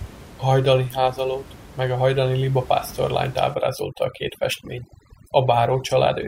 A hajdani házalót meg a hajdani libapásztorlányt ábrázolta a két festmény, a bárócsalád